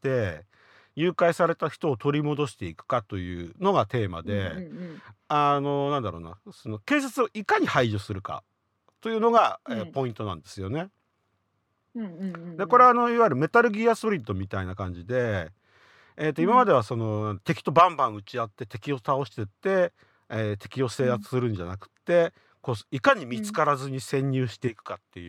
て誘拐された人を取り戻していくかというのがテーマで、うんうんうん、あのなんだろうなその警察をいかに排除するかというのが、うん、えポイントなんですよね。でこれはあのいわゆるメタルギアソリッドみたいな感じで、えー、と今まではその、うん、敵とバンバン撃ち合って敵を倒してって、えー、敵を制圧するんじゃなくて、こういかに見つからずに潜入していくかって